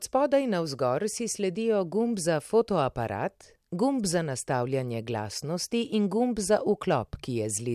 spodaj navzgor si sledijo gumb za fotoaparat, gumb za nastavljanje glasnosti in gumb za vklop, ki je zlit